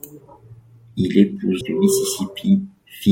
Il épouse du Mississippi, fille